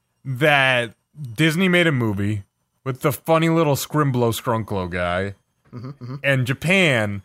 that Disney made a movie with the funny little Scrimblo Scrunklo guy, mm-hmm, mm-hmm. and Japan